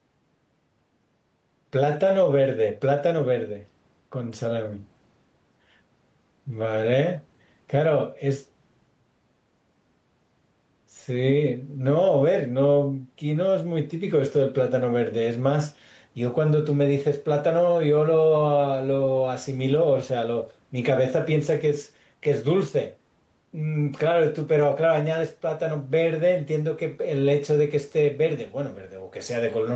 Plátano verde, plátano verde con salami. Vale. Claro, es Sí, no, a ver, no, aquí no es muy típico esto del plátano verde. Es más, yo cuando tú me dices plátano, yo lo, lo asimilo, o sea, lo, mi cabeza piensa que es, que es dulce. Mm, claro, tú, pero claro, añades plátano verde, entiendo que el hecho de que esté verde, bueno, verde, o que sea de color, no